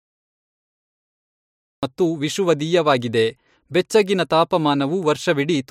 ಮತ್ತು ವಿಷುವದೀಯವಾಗಿದೆ, ಬೆಚ್ಚಗಿನ ತಾಪಮಾನವು ವರ್ಷವಿಡೀ